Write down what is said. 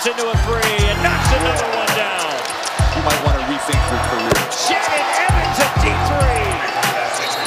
into a three and knocks another one down. You might want to rethink your career. Shannon Evans, a deep three.